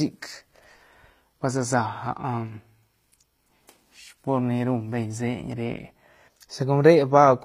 sic ba se sa por ni rum beñ seiñ re segun re bauj